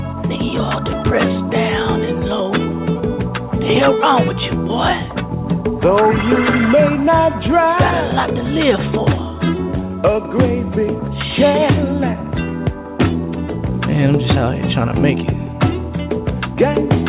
pressed down and low. The hell wrong with you, boy? Though you may not drive, you got a lot to live for. A great big Cadillac. Man, I'm just out here trying to make it. Gangsta